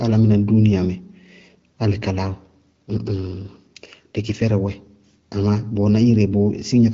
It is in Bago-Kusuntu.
álámɩná dúúniamɛ álɩ kala ɔɔ. Ñ mɩŋŋ! Lekifɛrɛ wɛ, amá bʋwɛná ire bʋ